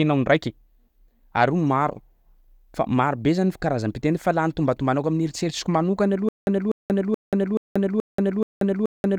renao ndraiky ary io maro fa marobe zany f- karazam-piteny fa laha ny tombatombanako amin'ny eritseritsiko manokany aloha